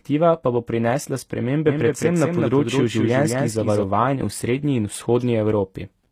direktiva pa bo prinesla spremembe predvsem na področju življenjskih zavarovanj v srednji in vzhodni Evropi.